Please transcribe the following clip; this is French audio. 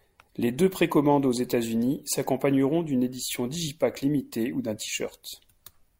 Les deux précommandes aux États-Unis s'accompagneront d'une édition digipack limitée ou d'un t-shirt.